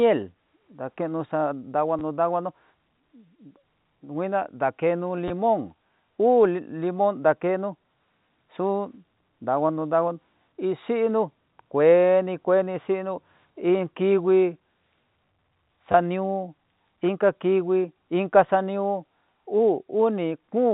miel, akeno xa'a danguano ndaguano nguina dakeno limón uu limón dakeno, xu danguano ndaguano ixhino kueni kueni xhino iin kingui, xanió inka kingui inka xanu uu uni kun